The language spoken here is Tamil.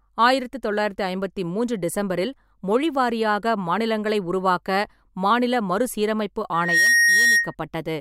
ஆயிரத்து தொள்ளாயிரத்து ஐம்பத்தி மூன்று டிசம்பரில், மொழிவாரியாக மாநிலங்களை உருவாக்க மாநில மறுசீரமைப்பு ஆணையம் நியமிக்கப்பட்டது.